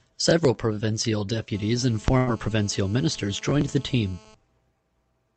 Several provincial deputies and former provincial ministers joined the team.